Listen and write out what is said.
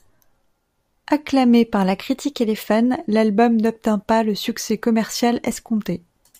Acclamé par la critique et les fans, l'album n’obtint pas le succès commercial escompté.